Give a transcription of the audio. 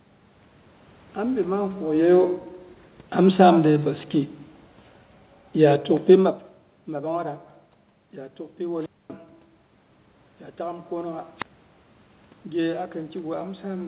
Ambi mang kukyeiyu am saam de boski ya tukpi mabangnyera, ya tukpyi nam, ya taghim kwonokgha. Gye akin kigu am saamu,